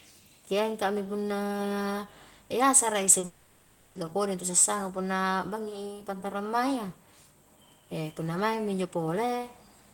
ki engkami punna asara i sebelum ka kodi intu sassang a punna bangngi i pantarang mae iya, punna maingmi injo pole